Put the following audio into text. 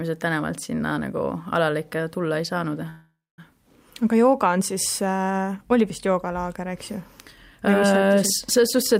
inimesed tänavalt sinna nagu alale ikka tulla ei saanud. aga jooga on siis äh,, oli vist joogalaager, eks ju? Äh, selles suhtes,